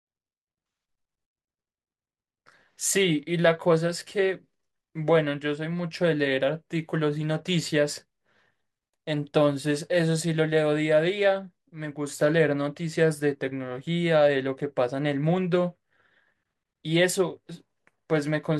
Sí, y la cosa es que, bueno, yo soy mucho de leer artículos y noticias. Entonces, eso sí lo leo día a día. Me gusta leer noticias de tecnología, de lo que pasa en el mundo. Y eso, pues me